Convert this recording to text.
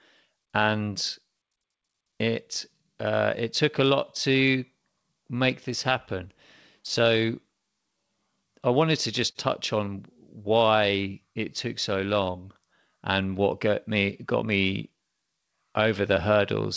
And it uh, it took a lot to make this happen. So I wanted to just touch on why it took so long and what got me got me over the hurdles